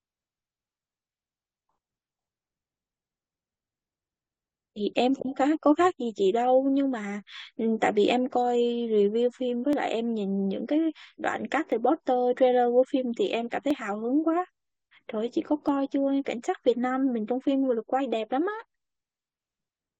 Thì em cũng khá, có khác gì chị đâu nhưng mà ừ, tại vì em coi review phim với lại em nhìn những cái đoạn cắt từ poster trailer của phim thì em cảm thấy hào hứng quá. Trời ơi, chị có coi chưa? Cảnh sát Việt Nam mình trong phim vừa được quay đẹp lắm á.